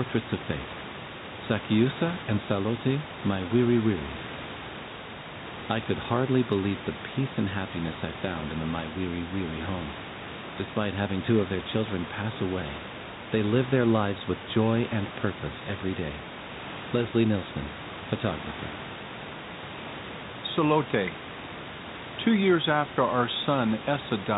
Portraits of Faith, Sakiusa and Salote, My Weary Weary. I could hardly believe the peace and happiness I found in the My Weary Weary home. Despite having two of their children pass away, they live their lives with joy and purpose every day. Leslie Nilsson, photographer. Salote. Two years after our son Essa